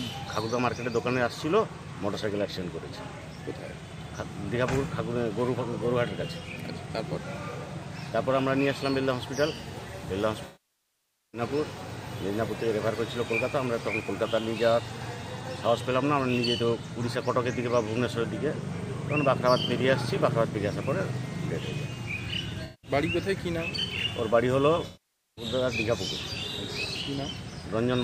খাগুদা মার্কেটের দোকানে আসছিল মোটর সাইকেল অ্যাক্সিডেন্ট করেছে কোথায় দীঘাপুর খাগুড়া গরু গরুহাটের কাছে আচ্ছা, তারপর তারপর আমরা নিয়ে আসলাম বেলদা হসপিটাল বেলদা হসপিটাল মেদিনীপুর মেদিনীপুর থেকে রেফার করেছিল কলকাতা আমরা তখন কলকাতা নিয়ে যাওয়ার সাহস পেলাম না আমরা নিয়ে যেত উড়িষ্যা কটকের দিকে বা ভুবনেশ্বরের দিকে তখন বাখরাবাদ পেরিয়ে আসছি বাখরাবাদ পেরিয়ে আসার পরে ডেট হয়ে যায় বাড়ি কোথায় কী নাম ওর বাড়ি হলো ঠাকুরদার দীঘাপুকুর কী নাম রঞ্জন